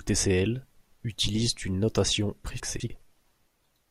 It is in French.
Tcl, utilisent une notation préfixée.